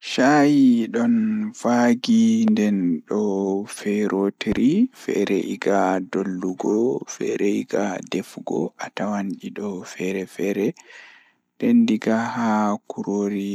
jei mi ɓuri yiɗugo kannjum woni kusel Miɗo yiɗi jeyɗi laalo sabu o waɗi laɓɓorde e njamɗude. E jammaaji ɗiɗɗi, mi faala maafe nguurndam so tawii jammaaji njiɗɗi